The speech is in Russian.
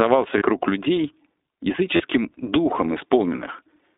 Образовался круг людей, языческим духом исполненных,